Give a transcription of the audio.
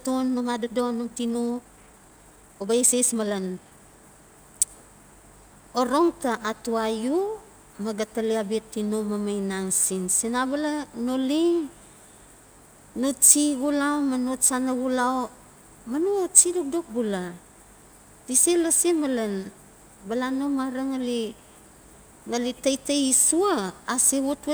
taton num adodo num tino uba eses malen orong ta atoa u ma ga tali abia tino mamainang sin. Sin abala no leng no chi xulau ma no chana xulau ma no chi dokdok bula di se lasi malan bala no mareng ngali ngali taitai sua ase watwat